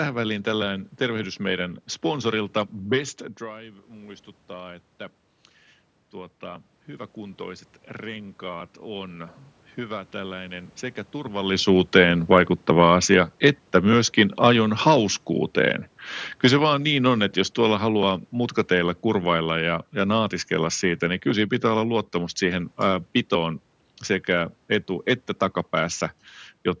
tähän väliin tällainen tervehdys meidän sponsorilta. Best Drive muistuttaa, että – tuota, hyväkuntoiset renkaat on hyvä tällainen sekä turvallisuuteen vaikuttava asia, että myöskin ajon hauskuuteen. Kyllä se vaan niin on, että jos tuolla haluaa mutkateilla kurvailla ja, ja naatiskella siitä, niin kyllä siinä pitää olla luottamus siihen ää, pitoon sekä etu- että takapäässä,